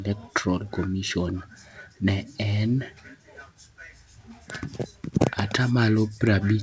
Electoral Commission ne en